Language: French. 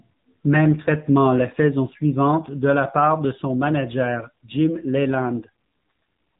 Même traitement la saison suivante de la part de son manager Jim Leyland.